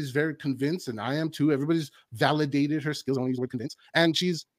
very convinced, and I am too. Everybody's validated her skills. I want to use the word convince. And she's